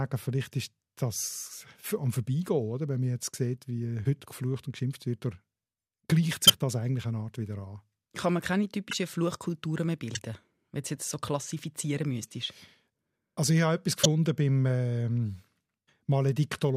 sagen vielleicht ist das am Vorbeigehen, oder? wenn man jetzt sieht, wie heute geflucht und geschimpft wird, gleicht sich das eigentlich eine Art wieder an kann man keine typischen Fluchkulturen mehr bilden, wenn du es jetzt so klassifizieren müsstest? Also ich habe etwas gefunden beim ähm, Malediktologen